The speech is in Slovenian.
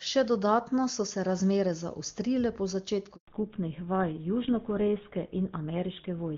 Še dodatno so se razmere zaostrile po začetku skupnih vaj južnokorejske in ameriške